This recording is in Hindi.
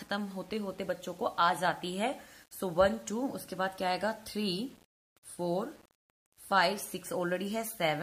खत्म होते होते बच्चों को आ जाती है सो वन टू उसके बाद क्या आएगा three four five six already है सेवन